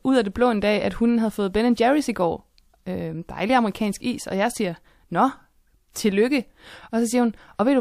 ud af det blå en dag, at hun havde fået Ben Jerry's i går. Øh, dejlig amerikansk is. Og jeg siger, nå, tillykke. Og så siger hun, og ved du